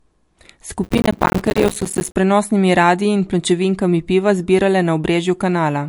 Skupine pankerjev so se s prenosnimi radii in pločevinkami piva zbirale na obrežju kanala.